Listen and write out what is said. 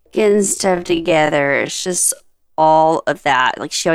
getting stuff together. It's just all of that. Like she always